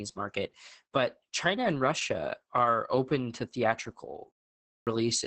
market, but China and Russia are open to theatrical releases